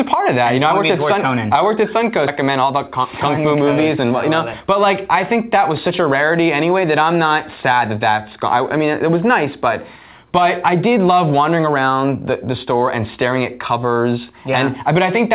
a part of that. You know, I, worked at Sun, I worked at Suncoast, recommend all the kung, kung fu movies and you know. But like, I think that was such a rarity anyway that I'm not sad that that's gone. I, I mean, it was nice, but. But I did love wandering around the, the store and staring at covers. Yeah. And, uh, but I think